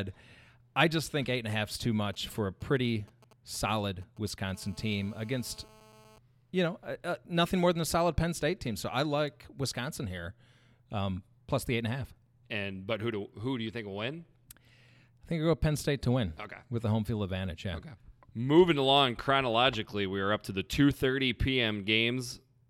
I just think eight and a half is too much for a pretty solid Wisconsin team against, you know, uh, uh nothing more than a solid Penn State team. So I like Wisconsin here, um, plus the eight and a half. And but who do who do you think will win? I think I go Penn State to win. Okay, with the home field advantage. Yeah. Okay. Moving along chronologically, we are up to the 2:30 p.m. games